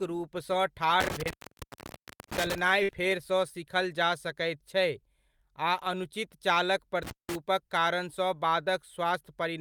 रूपसँ ठाढ़ चलनाय फेरसँ सीखल जा सकैत छै, आ अनुचित चालक प्रतिरूपक कारणसँ बादक स्वास्थ्य